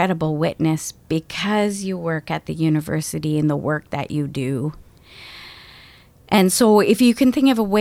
credible witness because you work at the university and the work that you do. And so, if you can think of a way